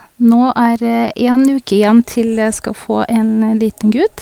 Nå er det én uke igjen til jeg skal få en liten gutt